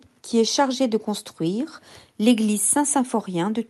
qui est chargé de construire l’Église Saint-Symphorien de